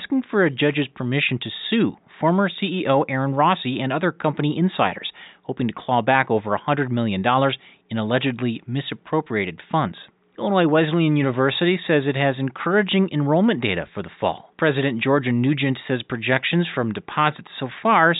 asking for a judge's permission to sue former CEO Aaron Rossi and other company insiders, hoping to claw back over $100 million in allegedly misappropriated funds. Illinois Wesleyan University says it has encouraging enrollment data for the fall. President Georgia Nugent says projections from deposits so far